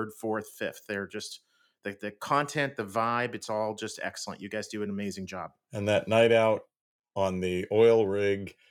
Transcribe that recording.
fourth, fifth. They're just the, the content, the vibe, it's all just excellent. You guys do an amazing job. And that night out on the oil rig